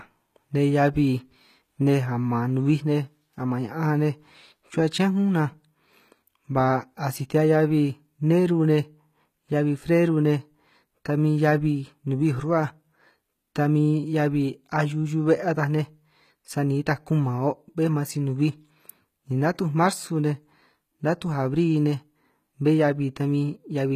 nej heabi nej aman nubij nej aman ña'an nej chuhua chiñán 'unj nan, ba asij te 'hia heabi neru, heabi freru nej, ta min heabi nubij rruhua ta min heabi ahiu hiu 'be' ataj nej, sani itaj kuman o' be'é man si nubij natuj ni marsu nej natuj abri nej bé heabi tan min heabi